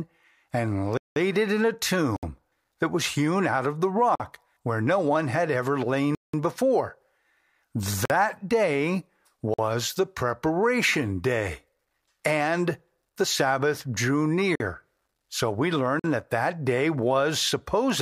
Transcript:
and laid it in a tomb that was hewn out of the rock where no one had ever lain before. That day was the preparation day, and the Sabbath drew near. So we learn that that day was supposedly